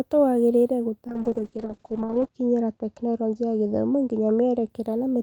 wagĩrĩire gũtambũrũkĩra kuuma gũkinyĩra Tekinoronjĩ ya Gĩthomo nginya mĩerekera na